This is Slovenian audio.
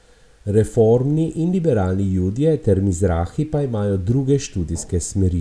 Reformni in liberalni Judje ter mizrahi pa imajo druge študijske smeri.